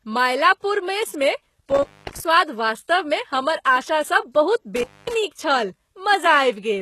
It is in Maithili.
मायलापुर मेसमे स्वाद वास्तवमे हमर आशा सँ बहुत नीक छल। मजा आबि गेल।